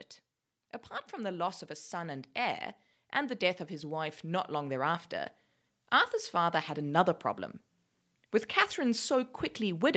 it. Apart from the loss of a son and heir, and the death of his wife not long thereafter, Arthur's father had another problem. With Catherine so quickly